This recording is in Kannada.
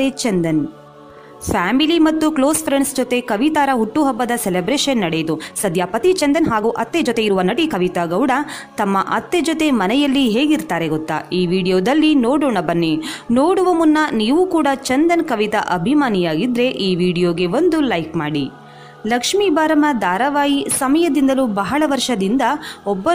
ಚಂದನ್ ಫ್ಯಾಮಿಲಿ ಮತ್ತು ಕ್ಲೋಸ್ ಫ್ರೆಂಡ್ಸ್ ಜೊತೆ ಕವಿತಾರ ಹುಟ್ಟುಹಬ್ಬದ ಸೆಲೆಬ್ರೇಷನ್ ನಡೆಯಿತು ಸದ್ಯ ಪತಿ ಚಂದನ್ ಹಾಗೂ ಅತ್ತೆ ಜೊತೆ ಇರುವ ನಟಿ ಕವಿತಾ ಗೌಡ ತಮ್ಮ ಅತ್ತೆ ಜೊತೆ ಮನೆಯಲ್ಲಿ ಹೇಗಿರ್ತಾರೆ ಗೊತ್ತಾ ಈ ವಿಡಿಯೋದಲ್ಲಿ ನೋಡೋಣ ಬನ್ನಿ ನೋಡುವ ಮುನ್ನ ನೀವು ಕೂಡ ಚಂದನ್ ಕವಿತಾ ಅಭಿಮಾನಿಯಾಗಿದ್ದರೆ ಈ ವಿಡಿಯೋಗೆ ಒಂದು ಲೈಕ್ ಮಾಡಿ ಲಕ್ಷ್ಮೀ ಬಾರಮ್ಮ ಧಾರಾವಾಹಿ ಸಮಯದಿಂದಲೂ ಬಹಳ ವರ್ಷದಿಂದ